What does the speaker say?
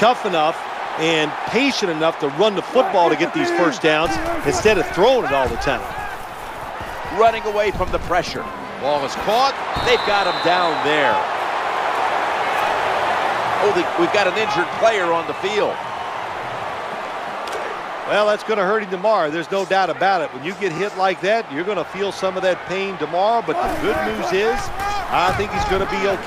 tough enough and patient enough to run the football to get these first downs instead of throwing it all the time. Running away from the pressure. Ball is caught. They've got him down there. Oh, they, we've got an injured player on the field. Well, that's going to hurt him tomorrow. There's no doubt about it. When you get hit like that, you're going to feel some of that pain tomorrow. But the good news is, I think he's going to be okay.